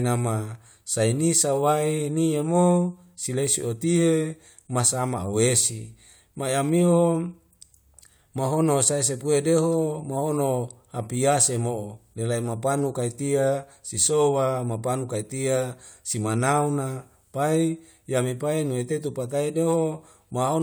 Menama saini sawai nie mo silesi'otie masama uwesi mayamio mahono asai sepue deho mahono hapiase mo'o lelai mapanu kaitia sisowa mapanu kaitia simanau na pai yami pae metetu pakai deho mahono